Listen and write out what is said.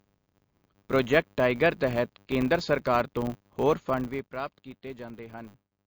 Project tiger ਤਹਿਤ ਕੇਂਦਰ ਸਰਕਾਰ ਤੋਂ ਹੋਰ ਫੰਡ ਵੀ ਪ੍ਰਾਪਤ ਕੀਤੇ ਜਾਂਦੇ ਹਨ।